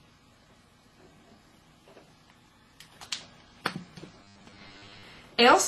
Elf